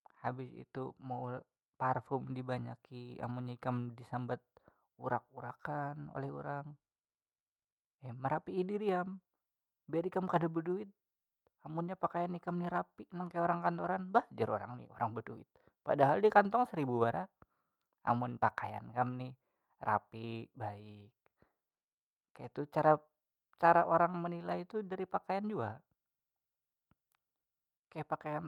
Habis itu meul- parfum dibanyaki amunnya kam disambat urak- urakan oleh urang ya merapii diri am biar ikam kada beduit amunnya pakaian kam ni rapi nang kaya orang kantoran bah jar orang ni orang beduit padahal di kantong seribu wara amun pakaian kam ni rapi baik kayatu cara orang menilai tu dari pakaian jua kaya pakaian